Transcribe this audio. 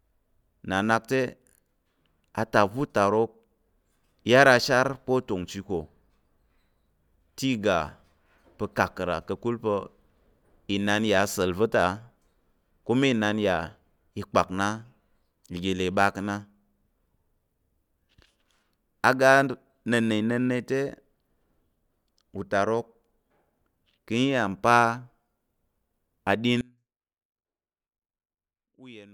nna nak te atak va̱ utarok yar ashar pa̱ o tonchi ko te i ga pa̱ kakərak ka̱kul pa̱ inan yà asa̱l va̱ ta kuma inan yà i kpak na i ga le i ɓa ká̱ na aga nnəna̱ nnəna̱ te, utarok i ya pa aɗin